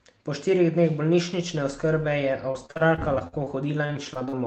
Po štirih dneh bolnišnične oskrbe je Avstralka lahko hodila in šla domov.